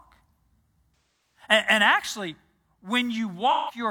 And, and actually, when you walk your